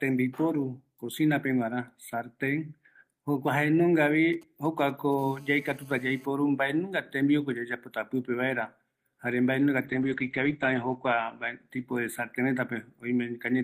cocinapegua, sarten jaeko yaikatuta mbae tembiuko yayapota pɨpe, jare öime oyoavɨ reta, jokua